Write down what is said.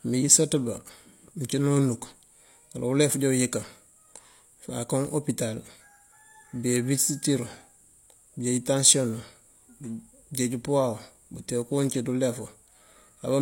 Më-yësaţba, mcina unuk, wala uliaf ja uyëkan, fakan opital bëya viţisiru bëjej tansiyoni bëjej pëwaa- u bëteen ko nciwi di uliafu a